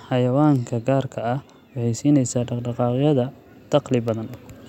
xayawaanka gaarka ah waxay siinaysaa dhaq-dhaqaaqyada dakhli badan.